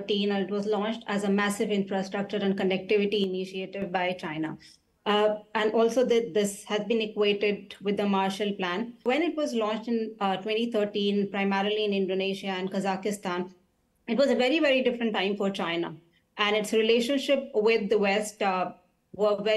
and it was launched as a massive infrastructure and connectivity initiative by China. Uh, and also this has been equated with the Marshall Plan. When it was launched in uh, 2013, primarily in Indonesia and Kazakhstan, it was a very, very different time for China. And its relationship with the West uh, were very